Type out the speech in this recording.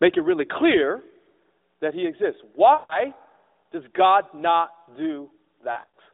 make it really clear that he exists why does god not do that